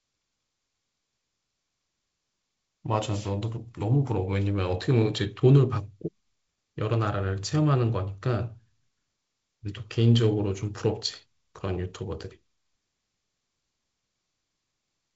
맞아, 너, 너 너무 부러워. 왜냐면 어떻게 보면 이제 돈을 받고 여러 나라를 체험하는 거니까 또 개인적으로 좀 부럽지. 그런 유튜버들이.